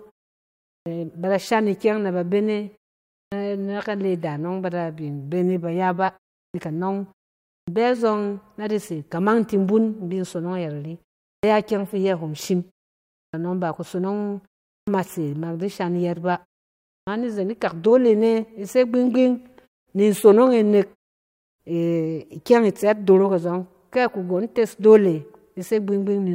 ɛ-ba da shan ikyɛng nɛ ba bene nɛ na ka leda nↄng ba da bin bene bay a ba. Nek anↄng in bɛ zↄng na di se kamang in tin bun in bin sonong ayɛt ari nay a kyɛng fi iyɛ hom shim. aↄng ba kusonong amatse mak di shan yɛɛt ba. Ama nizen ikak dole ne, isɛ gbing gbing ni in sonong e nek e-ikyɛng itsɛt dorok azↄng, kɛ a kugon tes dole ise gbing-gbing ni